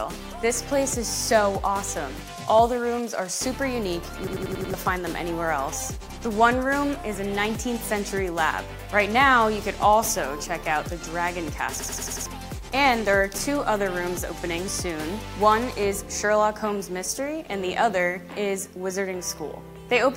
This place is so awesome. All the rooms are super unique. You to find them anywhere else. The one room is a 19th century lab. Right now, you could also check out the Dragon Castle And there are two other rooms opening soon. One is Sherlock Holmes Mystery and the other is Wizarding School. They opened